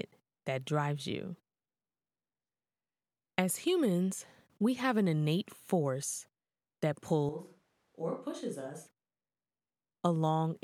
that drives you? As humans, we have an innate force that pulls or pushes us along